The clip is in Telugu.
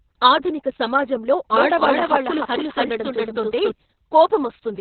ఆధునిక సమాజంలో ఆడవాళ్ళ హక్కులు హరిస్తుండడం చూస్తుంటే కోపమొస్తుంది.